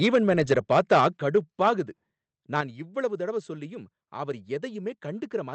Event மேனேஜர பாத்தா கடுப்பாகுது. நான் இவ்வளவு தடவ சொல்லியும் அவரு எதையுமே கண்டுக்கற